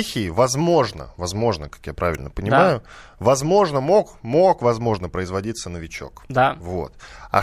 Чехии, возможно, возможно, как я правильно понимаю, да. возможно, мог, мог, возможно, производиться новичок. Да. Вот. А